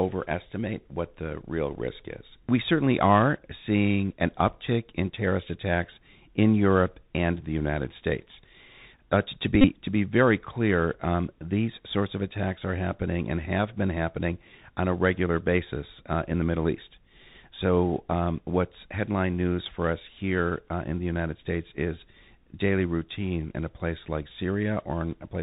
overestimate what the real risk is. We certainly are seeing an uptick in terrorist attacks in Europe and the United States. Uh, to, to, be to be very clear, um, these sorts of attacks are happening and have been happening on a regular basis uh, in the Middle East. So, um, what's headline news for us here uh, in the United States is daily routine in a place like Syria or in a place